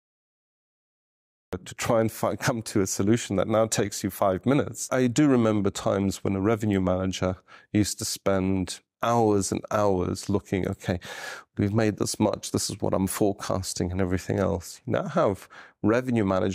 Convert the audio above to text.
work to try and come to a solution that now takes you five minutes. I do remember times when a revenue manager used to spend hours and hours looking, okay, we've made this much, this is what I'm forecasting and everything else. You now have revenue